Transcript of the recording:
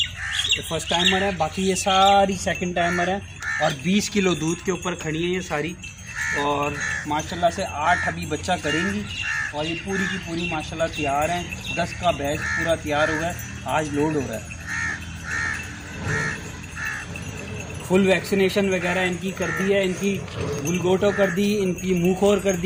ये first timer है बाकी ये सारी सेकेंड टाइमर है और बीस किलो दूध के ऊपर खड़ी हैं ये सारी और माशाल्लाह से आठ अभी बच्चा करेंगी और ये पूरी की पूरी माशाल्लाह तैयार हैं दस का बैच पूरा तैयार हुआ है आज लोड हो रहा है फुल वैक्सीनेशन वगैरह इनकी कर दी है इनकी गुलगोटो कर दी इनकी मुँहखोर कर